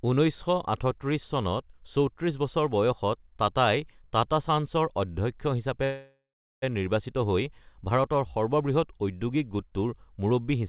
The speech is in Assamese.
১৯৩৮ চনত ৩৪ বছৰ বয়সত টাটাই টাটা চান্চৰ অধ্যক্ষ হিচাপে নিৰ্বাচিত হৈ ভাৰতৰ সৰ্ববৃহৎ ঔদ্যোগিক গোটটোৰ মুৰব্বী